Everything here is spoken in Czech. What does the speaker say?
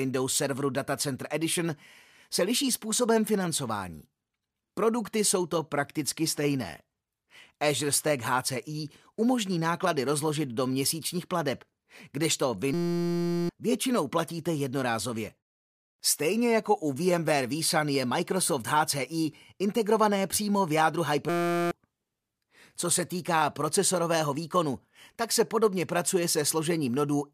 Windows Serveru Data Center Edition, se liší způsobem financování. Produkty jsou to prakticky stejné. Azure Stack HCI umožní náklady rozložit do měsíčních pladeb, kdežto Windows většinou platíte jednorázově. Stejně jako u VMware vSAN je Microsoft HCI integrované přímo v jádru hypervisoru. Co se týká procesorového výkonu, tak se podobně pracuje se složením nodů